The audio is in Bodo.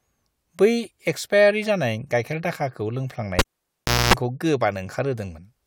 बै एक्सपायेरि जानाय गाइखेर दाखाखौ लोंफ्लांनाया आंखौ गोबानो ओंखारहोदोंमोन।